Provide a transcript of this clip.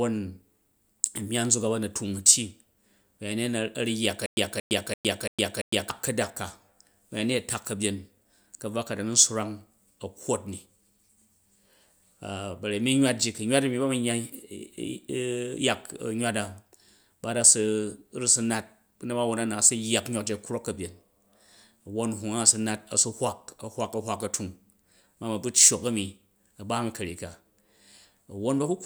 a̱myo nzok a ba na tung a̱ tung a̱ tyiz ba̱yanyet a̱ ruyya a̱fak u̱ ka̱ak ka ba̱yanyet a̱ tak ka̱byen ka̱bvwa ka na̱ nu n swrang a̱ kkwot ni ba̱rami nyud ji ku nywat a̱mi ba man yya yak nywat a baru sa nat bu na̱mawon a̱ nat a̱ sa yyak nywat ji a̱ krok ka̱byen, a̱won nhunga u si nat a̱ su hwak, a̱ hwak a̱ hwak a̱ tung ba ma ba̱ ccok a̱mi a̱ ba mi ka̱ryi ka, a̱wwon ba̱kakkwo